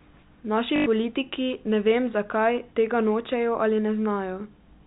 Naši politiki, ne vem, zakaj, tega nočejo ali ne znajo.